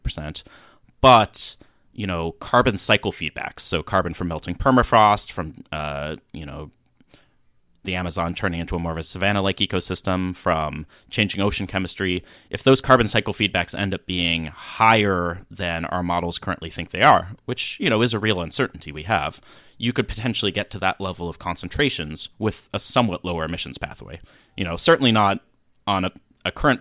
500%, but you know carbon cycle feedbacks so carbon from melting permafrost from uh, you know the Amazon turning into a more of a savanna like ecosystem from changing ocean chemistry, if those carbon cycle feedbacks end up being higher than our models currently think they are, which, you know, is a real uncertainty we have, you could potentially get to that level of concentrations with a somewhat lower emissions pathway. You know, certainly not on a, a current